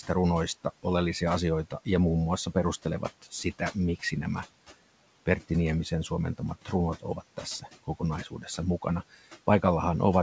runoista oleellisia asioita ja muun muassa perustelevat sitä, miksi nämä Pertti Niemisen suomentamat runot ovat tässä kokonaisuudessa mukana. Paikallahan ovat